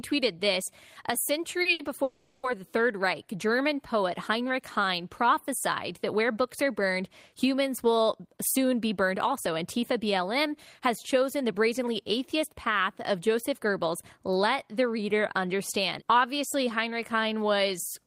tweeted this A century before the Third Reich, German poet Heinrich Heine prophesied that where books are burned, humans will soon be burned also. Antifa BLM has chosen the brazenly atheist path of Joseph Goebbels. Let the reader understand. Obviously, Heinrich Heine was